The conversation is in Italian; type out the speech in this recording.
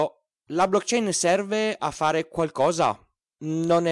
la blockchain serve a fare qualcosa? non è